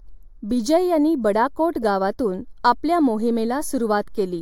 बिजय यांनी बड़ाकोट गावातून आपल्या मोहिमेला सुरुवात केली.